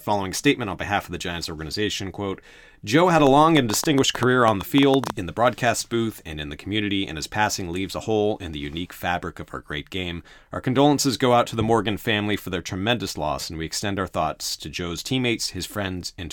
following statement on behalf of the Giants organization, quote, Joe had a long and distinguished career on the field, in the broadcast booth, and in the community, and his passing leaves a hole in the unique fabric of our great game. Our condolences go out to the Morgan family for their tremendous loss, and we extend our thoughts to Joe's teammates, his friends, and